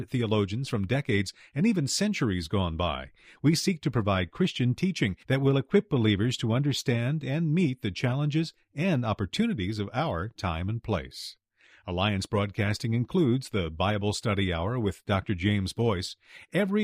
theologians from decades and even centuries gone by, we seek to provide Christian teaching that will equip believers to understand and meet the challenges and opportunities of our time and place. Alliance Broadcasting includes the Bible Study Hour with Dr. James Boice, Every